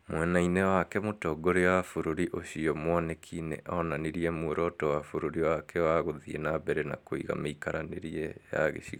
Mwena-inĩ wake, Mũtongoria wa bũrũri ũcio, mwaniki, nĩ onanirie muoroto wa bũrũri wake wa gũthiĩ na mbere na kũiga mĩikaranĩrie ya gĩcigo